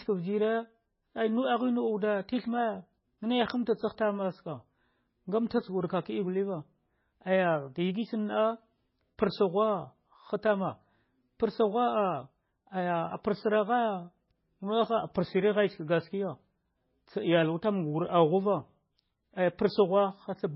bjire a'e luɗtine lu'ab wude tithne naiha mata tsagh tana, njamta wude kakka'e juleva aja deyi tsana nah parasghu hatana, parasaghu ah aya ah parasgha ghaya manawe ha, apaseka ghatsa ganaga tsa ayalwatana ngurtsa aughava cija sasaghu tsa